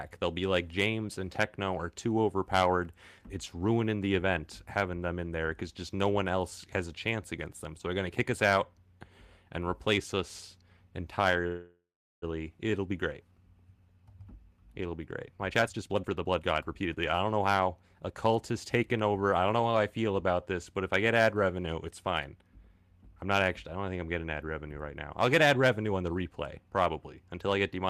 They'll be like, James and Techno are too overpowered. It's ruining the event having them in there because just no one else has a chance against them. So they're going to kick us out and replace us entirely. It'll be great. It'll be great. My chat's just blood for the blood god repeatedly. I don't know how a cult has taken over. I don't know how I feel about this, but if I get ad revenue, it's fine. I'm not actually, I don't think I'm getting ad revenue right now. I'll get ad revenue on the replay, probably, until I get